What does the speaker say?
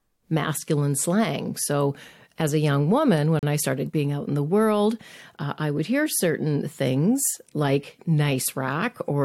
masculine slang. So, as a young woman, when I started being out in the world, uh, I would hear certain things like nice rack or